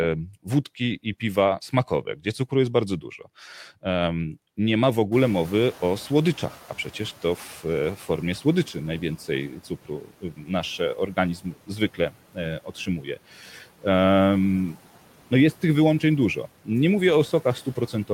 e, wódki i piwa smakowe, gdzie cukru jest bardzo dużo. Nie ma w ogóle mowy o słodyczach, a przecież to w e, formie słodyczy najwięcej cukru nasz organizm zwykle otrzymuje no jest tych wyłączeń dużo. Nie mówię o sokach stuprocentowych,